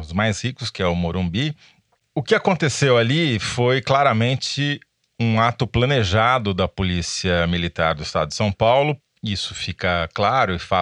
mais ricos, que é o Morumbi. O que aconteceu ali foi claramente um ato planejado da Polícia Militar do Estado de São Paulo. Isso fica claro e fácil